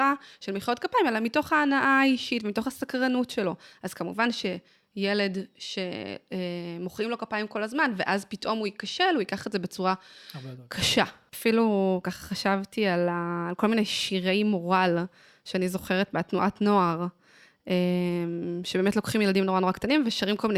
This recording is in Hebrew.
של מחיאות כפיים, אלא מתוך ההנאה האישית, מתוך הסקרנות שלו. אז כמובן ש... ילד שמוחאים לו כפיים כל הזמן, ואז פתאום הוא ייכשל, הוא ייקח את זה בצורה קשה. אפילו ככה חשבתי על, ה... על כל מיני שירי מורל שאני זוכרת בתנועת נוער, אה, שבאמת לוקחים ילדים נורא נורא קטנים ושרים כל מיני